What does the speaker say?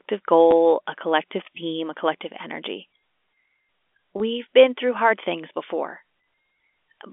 goal, a collective theme, a collective energy. We've been through hard things before,